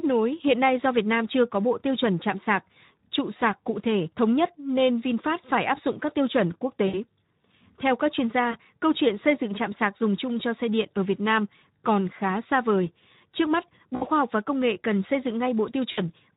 nối, hiện nay do Việt Nam chưa có bộ tiêu chuẩn chạm sạc, trụ sạc cụ thể, thống nhất nên VinFast phải áp dụng các tiêu chuẩn quốc tế. Theo các chuyên gia, câu chuyện xây dựng chạm sạc dùng chung cho xe điện ở Việt Nam còn khá xa vời. Trước mắt, Bộ Khoa học và Công nghệ cần xây dựng ngay bộ tiêu chuẩn,